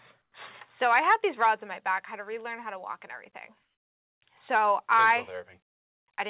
So I had these rods in my back, had to relearn how to walk and everything. So physical I. Physical therapy? I